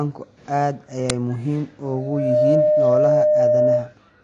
aad ayey muhiim ugu yihiin nolosha aadanaha.